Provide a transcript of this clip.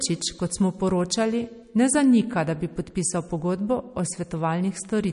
kot smo poročali, ne zanika, da bi podpisal pogodbo o svetovalnih